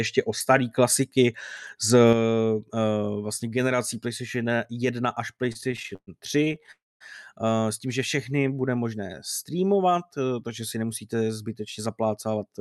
ještě o staré klasiky z uh, vlastně generací PlayStation 1 až PlayStation 3, uh, eh, s tím, že všechny bude možné streamovat, uh, takže si nemusíte zbytečně zaplácávat uh, místo na